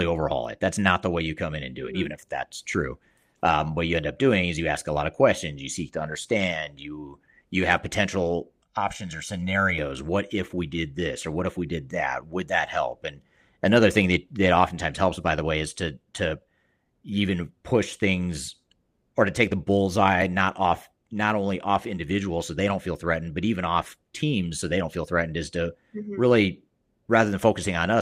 overhaul it. That's not the way you come in and do it, mm-hmm. even if that's true um, what you end up doing is you ask a lot of questions you seek to understand you you have potential options or scenarios what if we did this or what if we did that would that help and another thing that, that oftentimes helps by the way is to to even push things or to take the bullseye not off not only off individuals so they don't feel threatened but even off teams so they don't feel threatened is to mm-hmm. really rather than focusing on us